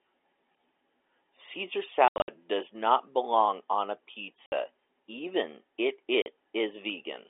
Caesar salad does not belong on a pizza even it it is vegan.